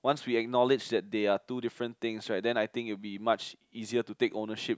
once we acknowledge that they are two different things right then I think it will be much easier to take ownership